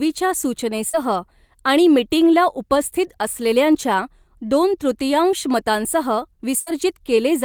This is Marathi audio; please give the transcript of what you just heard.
पूर्वीच्या सूचनेसह आणि मीटिंगला उपस्थित असलेल्यांच्या दोन तृतीयांश मतांसह विसर्जित केले